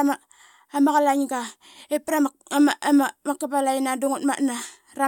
rama qalainga. Ip prama G. Kabalaqina da ngut manta rama